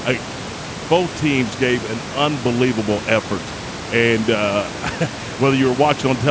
a, uh, both teams gave an unbelievable effort, and uh, whether you were watching on